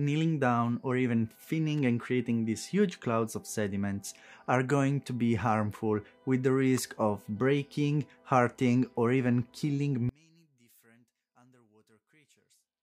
kneeling down or even finning and creating these huge clouds of sediments are going to be harmful with the risk of breaking, hurting or even killing many different underwater creatures.